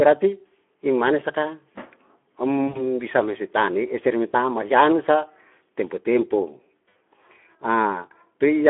berati i mana saka om bisa mese tane ese rui e tam ma heanusa tempo tempo pei